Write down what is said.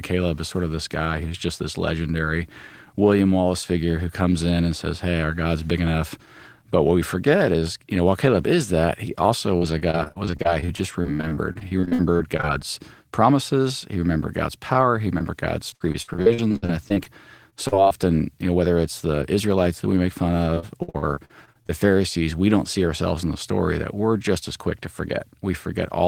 Caleb as sort of this guy who's just this legendary William Wallace figure who comes in and says, "Hey, our God's big enough." But what we forget is, you know, while Caleb is that, he also was a guy was a guy who just remembered. He remembered God's promises. He remembered God's power. He remembered God's previous provisions. And I think so often, you know, whether it's the Israelites that we make fun of or the Pharisees, we don't see ourselves in the story that we're just as quick to forget. We forget all